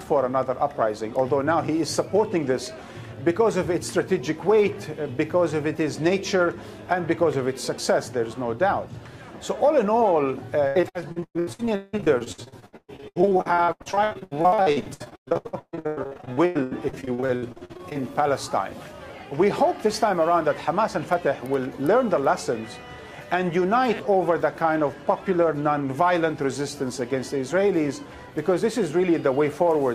for another uprising, although now he is supporting this because of its strategic weight, because of its nature, and because of its success, there is no doubt. So all in all, uh, it has been Palestinian leaders who have tried to ride the popular will, if you will, in Palestine. We hope this time around that Hamas and Fatah will learn the lessons and unite over the kind of popular non-violent resistance against the Israelis because this is really the way forward.